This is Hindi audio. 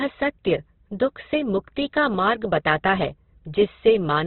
सत्य दुःख से मुक्ति का मार्ग बताता है जिससे मानव